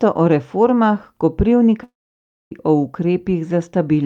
o reformah Koprivnikar o ukrepih za